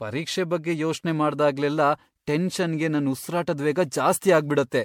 ಪರೀಕ್ಷೆ ಬಗ್ಗೆ ಯೋಚ್ನೆ ಮಾಡ್ದಾಗ್ಲೆಲ್ಲ ಟೆನ್ಷನ್ಗೆ ನನ್ ಉಸ್ರಾಟದ್ ವೇಗ ಜಾಸ್ತಿ ಆಗ್ಬಿಡತ್ತೆ.